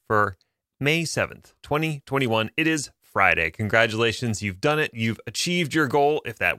for May 7th, 2021. It is Friday. Congratulations, you've done it. You've achieved your goal, if that